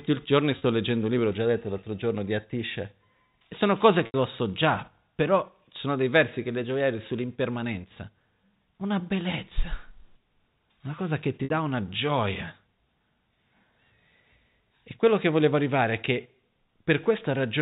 giorni sto leggendo un libro, ho già detto l'altro giorno, di Atisha. sono cose che lo so già, però ci sono dei versi che leggo ieri sull'impermanenza. Una bellezza, una cosa che ti dà una gioia. E quello che volevo arrivare è che per questa ragione